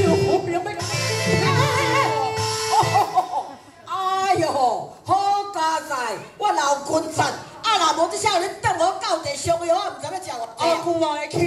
我老困难，啊老无这下有等我到第上去，我毋知要怎，阿姑哦，气